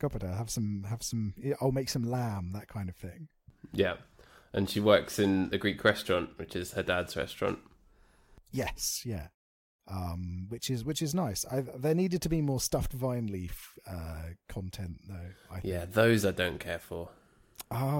spanakopita, have some have some I'll make some lamb, that kind of thing. Yeah. And she works in the Greek restaurant, which is her dad's restaurant. Yes, yeah. Um, which is which is nice. I, there needed to be more stuffed vine leaf uh, content, though. Yeah, those I don't care for.